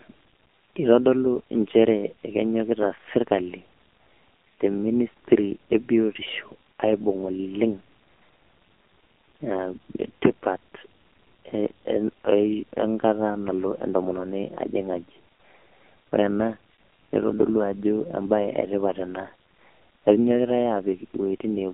Itodolu injere kenyokita serkali te ministry e biotisho aibung' oleng' tipat ee ee wenkata nalo entomononi ajing' aji. Ore ena itodolu ajo embaye e tipat ena, enyokitai aapik woitin naapuo